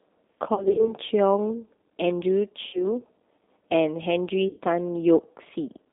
Colin Cheong Andrew Chew and Henry Tan Yoke See